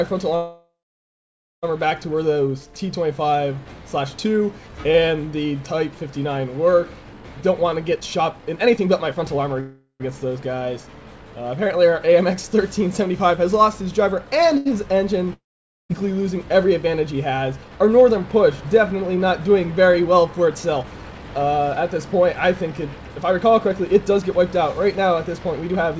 frontal armor back to where those T25 slash 2 and the Type 59 were. Don't want to get shot in anything but my frontal armor against those guys. Uh, apparently our AMX 1375 has lost his driver and his engine, basically losing every advantage he has. Our northern push definitely not doing very well for itself uh, at this point, I think, it, if I recall correctly, it does get wiped out. Right now, at this point, we do have